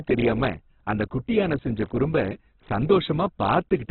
தெரியாம அந்த குட்டி யானை செஞ்ச குறும்ப சந்தோஷமா பார்த்துகிட்டே